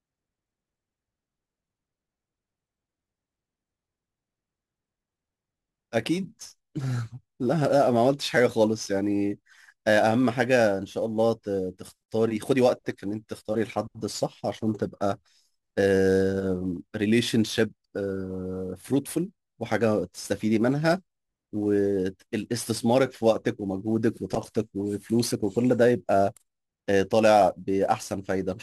اكيد لا لا ما عملتش حاجة خالص يعني آه، أهم حاجة إن شاء الله ت- تختاري خدي وقتك في إن أنت تختاري الحد الصح عشان تبقى ريليشن شيب فروتفul وحاجة تستفيدي منها واستثمارك في وقتك ومجهودك وطاقتك وفلوسك وكل ده يبقى آه، طالع بأحسن فايدة إن